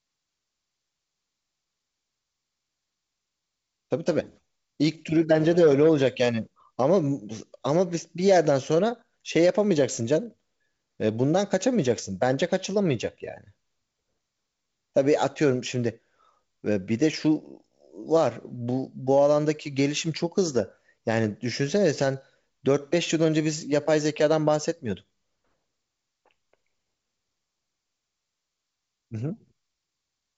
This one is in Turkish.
Tabii tabii. İlk türü bence de öyle olacak yani. Ama ama biz bir yerden sonra şey yapamayacaksın canım. E, bundan kaçamayacaksın. Bence kaçılamayacak yani. Tabii atıyorum şimdi e, bir de şu var. Bu bu alandaki gelişim çok hızlı. Yani düşünsene sen dört beş yıl önce biz yapay zekadan bahsetmiyorduk. Hı hı.